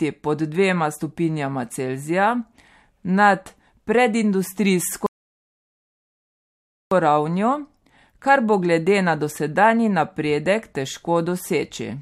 pod dvema stopinjama Celzija nad predindustrijsko ravnjo, kar bo glede na dosedanji napredek težko doseči.